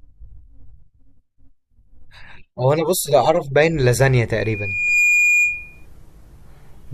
او انا بص لا اعرف باين لازانيا تقريبا